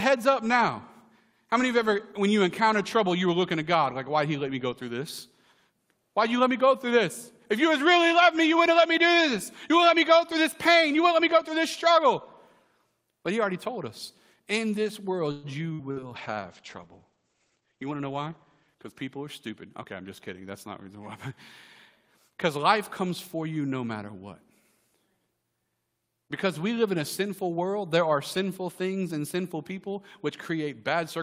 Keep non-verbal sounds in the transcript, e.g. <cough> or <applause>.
heads up now. How many of you ever, when you encounter trouble, you were looking to God, like, why'd he let me go through this? Why'd you let me go through this? If you was really loved me, you wouldn't let me do this. You wouldn't let me go through this pain. You wouldn't let me go through this struggle. But he already told us in this world, you will have trouble. You want to know why? Because people are stupid. Okay, I'm just kidding. That's not the reason why. Because <laughs> life comes for you no matter what. Because we live in a sinful world, there are sinful things and sinful people which create bad